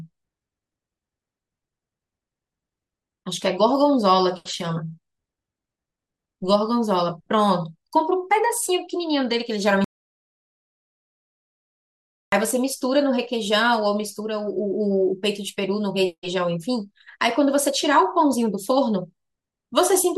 Acho que é gorgonzola que chama. Gorgonzola, pronto. Compra um pedacinho pequenininho dele, que ele geralmente Aí você mistura no requeijão ou mistura o, o- o peito de peru no requeijão, enfim. Aí quando você tirar o pãozinho do forno, você